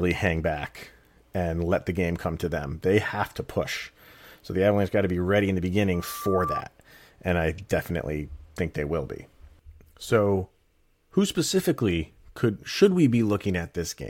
hang back and let the game come to them. They have to push. So the Avalanche got to be ready in the beginning for that, and I definitely think they will be. So who specifically could should we be looking at this game?